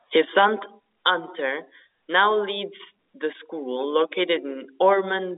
His son Hunter now leads the school, located in Ormond